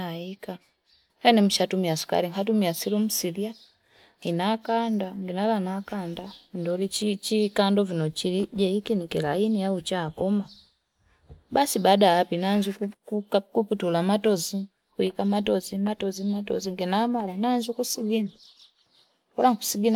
inayika yan nsahtumia sukari hatumia simu msiria inakandwa inara nakanda ndori chichi chi kando nuvo chi je hiki ni kilanini au cha kuma basi baada ya hapi naazi kuputola manzi, kuputola matozi, kweika matozi matozi matozi ngenamara namara nanji kusuia nla kusigina